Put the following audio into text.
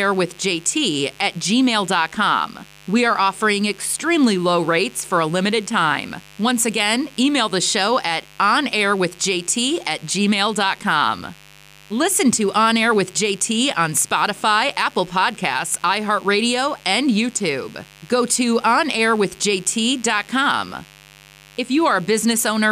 onairwithjt at gmail.com. We are offering extremely low rates for a limited time. Once again, email the show at onairwithjt at gmail.com. Listen to On Air with JT on Spotify, Apple Podcasts, iHeartRadio, and YouTube. Go to onairwithjt.com. If you are a business owner,